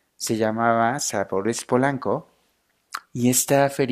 Se llamaba Sabores Polanco y esta feria